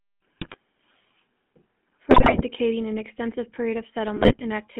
Further indicating an extensive period of settlement and activity